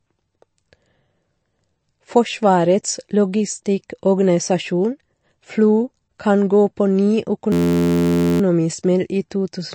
Forsvarets logistikkorganisasjon (FLO) kan gå på ny økonomismell i